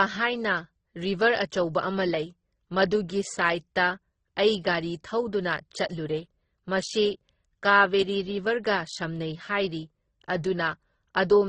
ꯍꯥꯏꯅ ꯔꯤꯚꯔ ꯑꯆꯧꯕ ꯑꯃ ꯂꯩ, ꯃꯗꯨꯒꯤ ꯁꯥꯏꯠꯇ ꯑꯩ ꯒꯥꯔꯤ ꯊꯧꯗꯨꯅ ꯆꯠꯂꯨꯔꯦ, ꯃꯁꯤ ꯀꯥꯕꯦꯔꯤ ꯔꯤꯕꯔꯒ ꯁꯝꯅꯩ ꯍꯥꯏꯔꯤ ꯑꯗꯨꯅ ꯑꯗꯣꯝꯗꯒꯤ